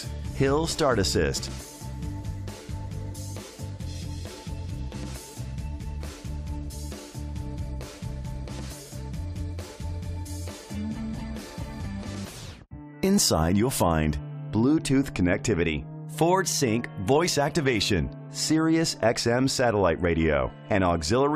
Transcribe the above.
hill start assist, Inside, you'll find Bluetooth connectivity, Ford Sync voice activation, Sirius XM satellite radio, and auxiliary